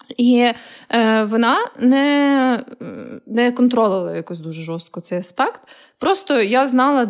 І е, вона не не контролила якось дуже жорстко цей аспект. Просто я знала,